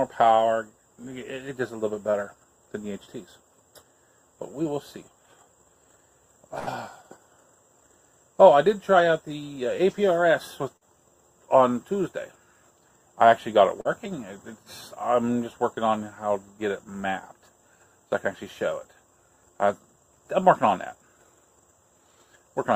more power. It, it does a little bit better than the HTs but we will see. oh, I did try out the uh, APRS with, on Tuesday. I actually got it working. It's, I'm just working on how to get it mapped so I can actually show it. I, I'm working on that. Working on